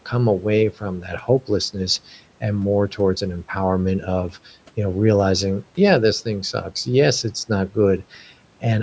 come away from that hopelessness and more towards an empowerment of, you know, realizing, yeah, this thing sucks. Yes, it's not good. And